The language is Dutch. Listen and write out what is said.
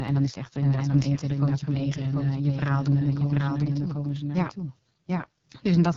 en dan is het echt inderdaad gewoon één telefoontje plegen en je verhaal doen en dan komen ze naar je toe. Ja. Dus in dat